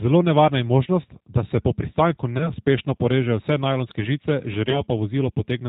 Zelo nevarna je možnost, da se po pristanku neuspešno porežejo vse najlonske žice, žerjav pa vozilo potegne